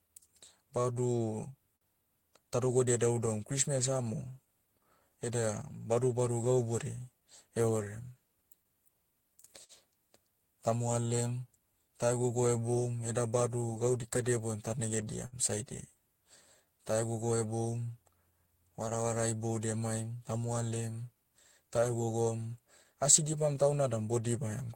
badu o, tadogodia daudaum christmas amo, eda badubadu gau bodea, eorem. Ta moalem, ta hegogo heboum, eda badu gau dikadia ibon ta negediam, saidiai. Ta hegogo heboum, varavara iboudi emaim ta moalem, ta hegogom, asi dibam tauna dan bodibaiam